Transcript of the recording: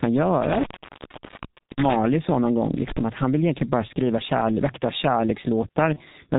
göra Marley sa någon gång, liksom, att han vill egentligen bara skriva kärle vackra kärlekslåtar, men